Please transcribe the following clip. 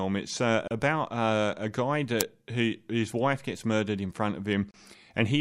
It's uh, about uh, a guy that who, his wife gets murdered in front of him, and he's